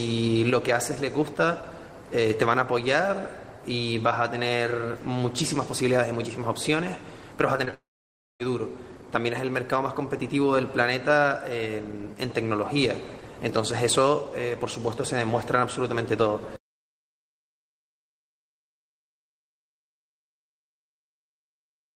si lo que haces le gusta, eh, te van a apoyar, y vas a tener muchísimas posibilidades y muchísimas opciones, pero vas a tener duro. También es el mercado más competitivo del planeta en, tecnología. Entonces eso, eh, por supuesto, se demuestra en absolutamente todo.